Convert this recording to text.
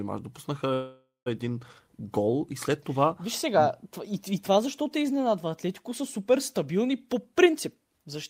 матч. Допуснаха един гол и след това... Виж сега, и, и това защо те изненадва. Атлетико са супер стабилни по принцип в